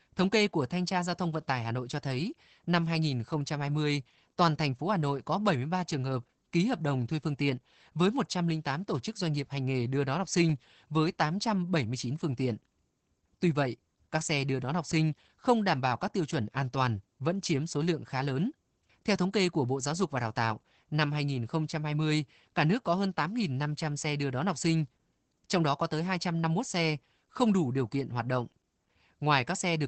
Thống kê của Thanh tra Giao thông Vận tải Hà Nội cho thấy, năm 2020, toàn thành phố Hà Nội có 73 trường hợp ký hợp đồng thuê phương tiện với 108 tổ chức doanh nghiệp hành nghề đưa đón học sinh với 879 phương tiện. Tuy vậy, các xe đưa đón học sinh không đảm bảo các tiêu chuẩn an toàn vẫn chiếm số lượng khá lớn. Theo thống kê của Bộ Giáo dục và Đào tạo, năm 2020, cả nước có hơn 8.500 xe đưa đón học sinh, trong đó có tới 251 xe không đủ điều kiện hoạt động. Ngoài các xe được